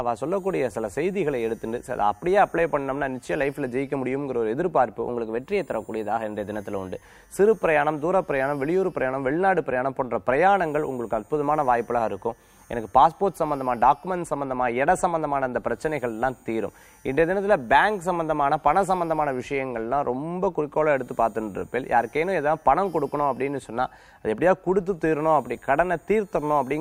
அவள் சொல்லக்கூடிய சில செய்திகளை எடுத்துட்டு சில அப்படியே அப்ளை பண்ணோம்னா நிச்சயம் லைஃப்பில் ஜெயிக்க முடியுங்கிற ஒரு எதிர்பார்ப்பு உங்களுக்கு வெற்றியை தரக்கூடியதாக இன்றைய தினத்தில் உண்டு சிறு பிரயாணம் தூர பிரயாணம் வெளியூர் பிரயாணம் வெளிநாடு பிரயாணம் போன்ற பிரயாணங்கள் உங்களுக்கு அற்புதமான வாய்ப்புகளாக இருக்கும் எனக்கு பாஸ்போர்ட் சம்மந்தமாக டாக்குமெண்ட் சம்மந்தமாக இட சம்மந்தமான அந்த பிரச்சனைகள்லாம் தீரும் இன்றைய தினத்தில் பேங்க் சம்மந்தமான பண சம்மந்தமான விஷயங்கள்லாம் ரொம்ப குறிக்கோளாக எடுத்து பார்த்துட்டு இருப்பேன் யாருக்கேனும் எதாவது பணம் கொடுக்கணும் அப்படின்னு சொன்னால் அது எப்படியா கொடுத்து தீரணும் அப்படி கடனை தீர்த்தரணும் அப்படிங்கிற